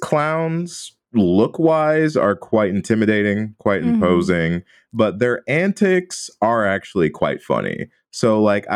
clowns look wise are quite intimidating, quite mm-hmm. imposing, but their antics are actually quite funny. So like I